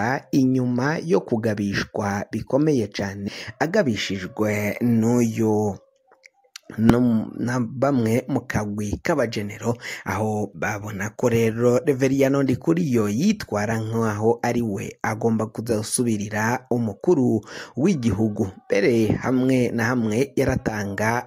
inyuma yo kugabishwa bikomeye cane agabishije know your na bamwe mu kagwi k'abajenero aho babona ko rero reveriyano yo yitwara nk'aho ari we agomba kuzasubirira umukuru w'igihugu mbere hamwe na hamwe yaratanga